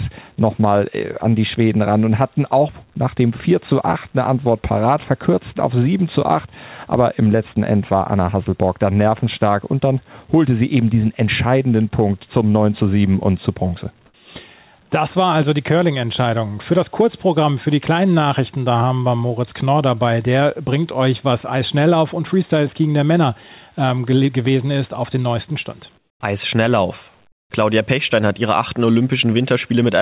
nochmal äh, an die Schweden ran und hatten auch nach dem 4 zu 8 eine Antwort parat, verkürzt auf 7 zu 8, aber im letzten End war Anna Hasselborg dann nervenstark und dann holte sie eben diesen entscheidenden Punkt zum 9 zu 7 und zu Bronze. Das war also die Curling-Entscheidung. Für das Kurzprogramm, für die kleinen Nachrichten, da haben wir Moritz Knorr dabei. Der bringt euch, was Eisschnelllauf und Freestyles gegen der Männer ähm, gewesen ist, auf den neuesten Stand. Eisschnelllauf. Claudia Pechstein hat ihre achten Olympischen Winterspiele mit